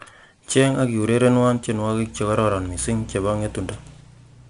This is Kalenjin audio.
cheng' ak eurerenwon tyenwogik chekororon missing chebo ng'etundo